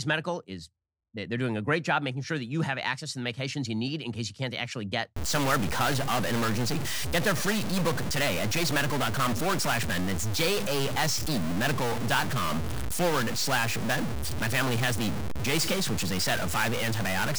Medical is they're doing a great job making sure that you have access to the medications you need in case you can't actually get somewhere because of an emergency. Get their free ebook today at jasemedicalcom forward slash Ben. That's J A S E medical.com forward slash Ben. My family has the Jase case, which is a set of five antibiotics